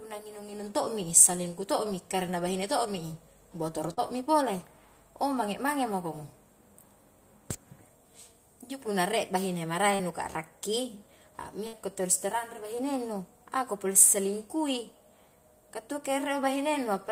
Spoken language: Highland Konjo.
punna nginung-nginung to' mi, salingkuh to' mi, karena bahine to' mi i, botoro to' mi i pole, mange-mange mako, injo punna rie banhine maraeng nu ka'rakki a'mia' ko terus terang ri bahinengnu, ako pole selingkui, kantuke riemo bahingnu,